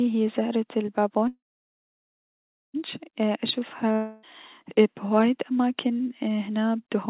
هي زهرة البابونج اي اشوفها بهواية اماكن اهنا